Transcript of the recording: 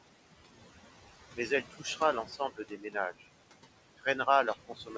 Mais elle touchera l’ensemble des ménages, freinera leur